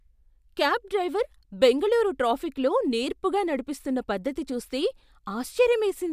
Cab driver Bengaluru ట్రాఫిక్కులో నేర్పుగా నడిపిస్తున్న పద్ధతి చూస్తే ఆశ్చర్యమేసింది.